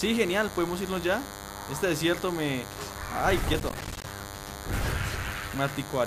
Sí, genial, podemos irnos ya. Este desierto me. ¡Ay, quieto! Mático